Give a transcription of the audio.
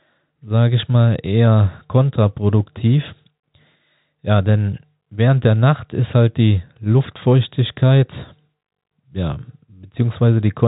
sage ich mal, eher kontraproduktiv. Ja, denn während der Nacht ist halt die Luftfeuchtigkeit ja beziehungsweise die